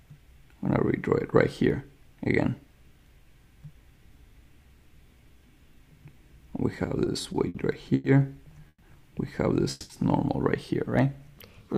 I'm going to redraw it right here again. We have this weight right here. We have this normal right here, right? And then we have